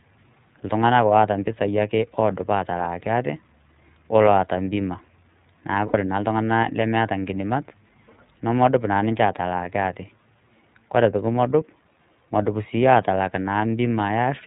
iltungana oata impisai ake oidim atalaakiti aate, o laata embima, neaku ore naa iltung'ana lemeata inkidimat, nemedup naa ninche atalaaki aate. Kore aitoki medup, medup sii atalaakiti imbimai e afya